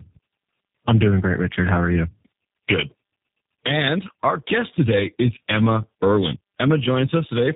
I'm doing great, Richard. How are you? Good. And our guest today is Emma Irwin. Emma joins us today